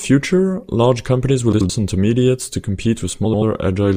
future, large companies will dis-intermediate to compete with smaller agile